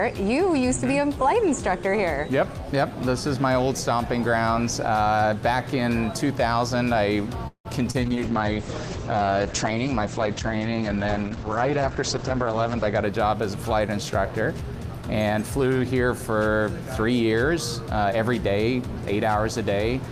You used to be a flight instructor here. Yep, yep. This is my old stomping grounds. Uh, back in 2000, I continued my uh, training, my flight training, and then right after September 11th, I got a job as a flight instructor and flew here for three years, uh, every day, eight hours a day.